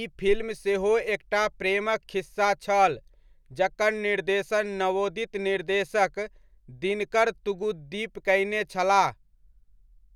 Film सेहो एकटा प्रेमक खिस्सा छल जकर निर्देशन नवोदित निर्देशक दिनकर तूगुदीप कयने छलाह।